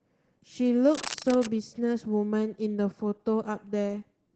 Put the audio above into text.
she look so business woman in the photo up there